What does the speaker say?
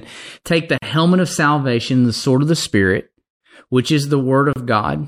take the helmet of salvation, the sword of the Spirit, which is the word of God,